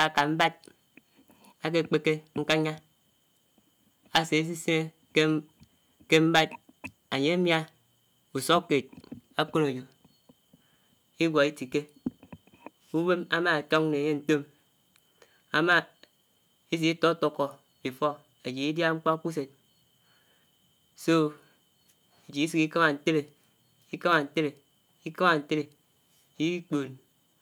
ákàkà mbád áké kpéké m'ukányá, ásé ásisiné ké mbád ányé mià usuk-kéd ákónóyó igwóhó itiké, uwèm ámásóng mé ányé ntóm ámá isi tutukó before áyid idiá mkpó ké usén so áyid isukikàmà ntédé, ikámá ntédé, ikámà ntédé idi kpón,